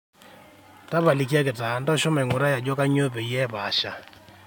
tapalikiaki taa ntosho maigurai ajo kainyoo peyie epaasha